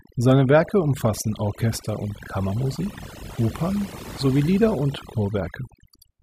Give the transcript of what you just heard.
Seine Werke umfassen Orchester- und Kammermusik, Opern sowie Lieder und Chorwerke.